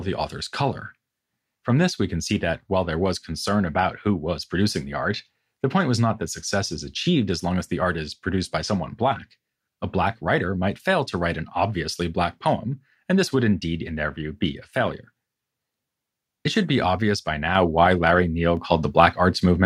the author's color. From this, we can see that while there was concern about who was producing the art, the point was not that success is achieved as long as the art is produced by someone black. A black writer might fail to write an obviously black poem, and this would indeed, in their view, be a failure. It should be obvious by now why Larry Neal called the Black Arts Movement